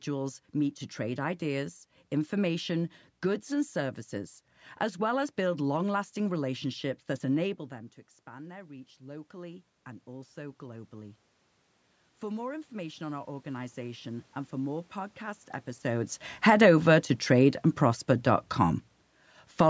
meet to trade ideas, information, goods, and services, as well as build long lasting relationships that enable them to expand their reach locally and also globally. For more information on our organisation and for more podcast episodes, head over to tradeandprosper.com. Follow